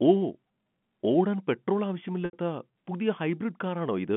ഓ! ഓടാൻ പെട്രോൾ ആവശ്യമില്ലാത്ത പുതിയ ഹൈബ്രിഡ് കാറാണോ ഇത്?